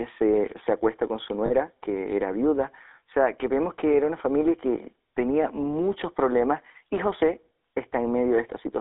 se, se acuesta con su nuera, que era viuda. O sea, que vemos que era una familia que tenía muchos problemas y José está en medio de esta